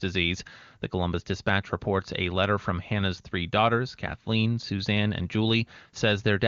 disease. The Columbus Dispatch reports a letter from Hanna's three daughters, Kathleen, Suzanne, and Julie, says their